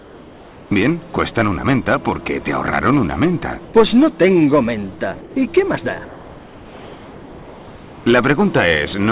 Bien, cuestan una menta porque te ahorraron una menta. Pues no tengo menta. ¿Y qué más da? La pregunta es, ¿no